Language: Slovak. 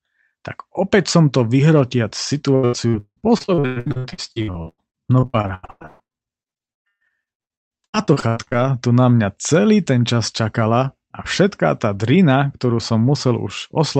Tak opäť som to vyhrotiac situáciu do poslednej minúty stihol. No paráda. Táto chatka tu na mňa celý ten čas čakala a všetká tá drina, ktorú som musel už